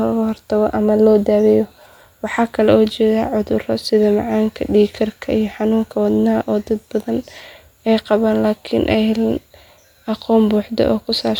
hortago ama loo daweeyo. Waxaa kaloo jira cudurro sida macaanka, dhiig karka iyo xanuunka wadnaha oo dad badan ay qabaan laakiin aan helin aqoon buuxda oo ku